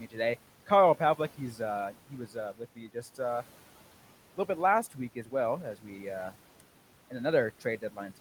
me today carl pavlik he's uh, he was uh, with me just uh, a little bit last week as well as we in another trade deadline